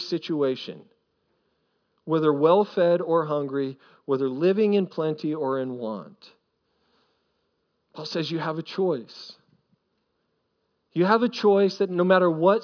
situation, whether well fed or hungry, whether living in plenty or in want. Paul says you have a choice. You have a choice that no matter what